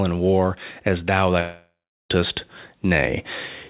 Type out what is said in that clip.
in war, as thou accountest, nay,